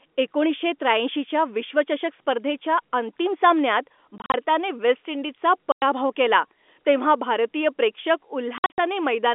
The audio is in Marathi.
एकोणीसशे त्र्याऐंशीच्या विश्वचषक स्पर्धेच्या अंतिम सामन्यात भारताने वेस्ट इंडिजचा पराभव केला तेव्हा भारतीय प्रेक्षक उल्हासाने मैदानात